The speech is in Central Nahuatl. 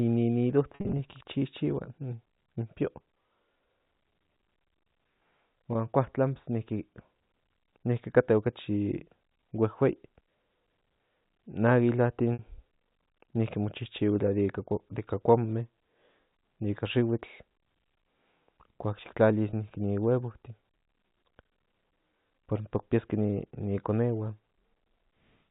ninidotsinnniki ki chichihua in pio huan kuatlan pues niki kate ocachi huehuei in aguilatin niki mo chichihuilia ika kuanme ika xihuitl kuak yik tlalia niki ni huevotin para ompa kipiaske ni konehuan